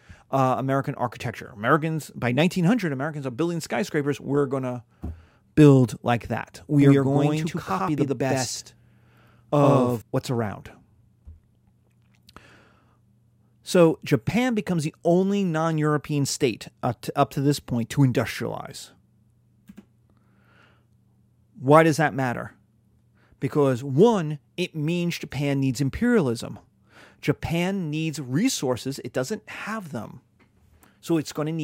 uh, American architecture. Americans, by 1900, Americans are building skyscrapers. We're going to build like that. We are going to copy the best of what's around. So Japan becomes the only non European state up to, up to this point to industrialize. Why does that matter? Because one, it means Japan needs imperialism. Japan needs resources, it doesn't have them. So it's going to need